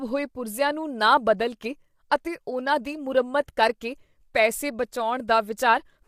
ਹੋਏ ਪੁਰਜ਼ਿਆਂ ਨੂੰ ਨਾ ਬਦਲ ਕੇ ਅਤੇ ਉਹਨਾਂ ਦੀ ਮੁਰੰਮਤ ਕਰਕੇ ਪੈਸੇ ਬਚਾਉਣ ਦਾ ਵਿਚਾਰ